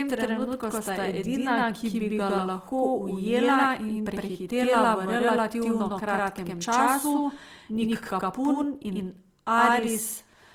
trenutku sta edina, ki bi ga lahko ujela in prehitela v relativno kratkem času, Nik Kapun in Aris